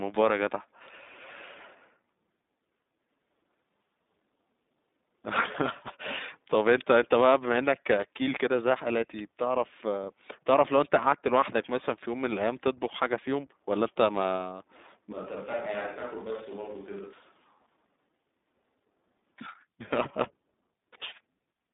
المباراة يا جدع طب انت انت بقى بما انك اكيل كده زي حالاتي بتعرف آه، تعرف لو انت قعدت لوحدك مثلا في يوم من الايام تطبخ حاجة فيهم ولا انت ما ما انت بتا... يعني بتاكل بس برضو كده